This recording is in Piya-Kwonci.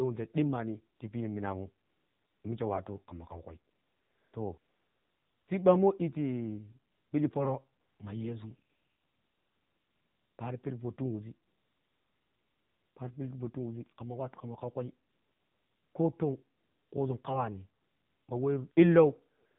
who niita ɗimmani tipi yaminamun ma mike watu kamma kaukui toh siɓɓa mun whe ɗhiti pidi poro maye zun paro pili poton wisi pari pilli poton wizii kamma watti kamma kaukai ko ton kuzun kawani ma whei illou